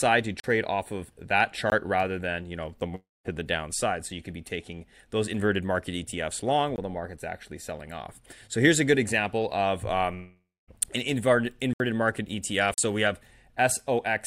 decide to trade off of that chart rather than, you know, the to the downside. So you could be taking those inverted market ETFs long while the market's actually selling off. So here's a good example of um, an inverted inverted market ETF. So we have SOXX,